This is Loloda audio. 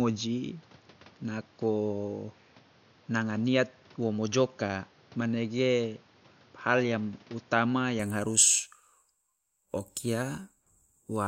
ngoji, nako nanga niat wo mojoka manege hak yang utama yang harus o kia wa